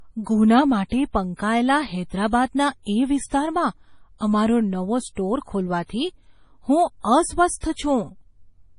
ગુના માટે પંકાયેલા હૈદરાબાદના એ વિસ્તારમાં અમારો નવો સ્ટોર ખોલવાથી હું અસ્વસ્થ છું.